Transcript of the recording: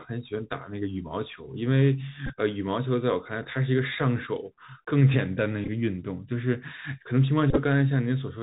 很喜欢打那个羽毛球，因为呃，羽毛球在我看来，它是一个上手更简单的一个运动。就是可能乒乓球，刚才像您所说，